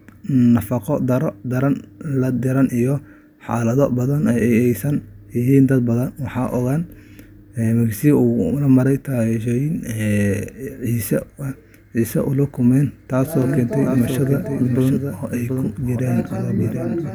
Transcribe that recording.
nafaqo-darro daran la ildaran iyo xabaalo badan oo ay ku aasan yihiin dad badan. Waxaa la ogaadey in Mackenzie uu ku amray taageerayaashiisa inay isgaajeysiiyaan si ay "Ciise ula kulmaan", taasoo keentay dhimashada dad badan, oo ay ku jiraan carruur badan.